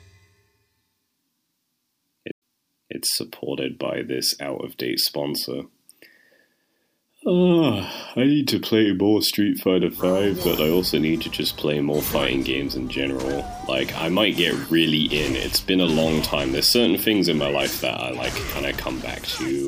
it's supported by this out of date sponsor. Oh, I need to play more Street Fighter V, oh, but I also need to just play more fighting games in general. Like, I might get really in. It's been a long time. There's certain things in my life that I, like, kind of come back to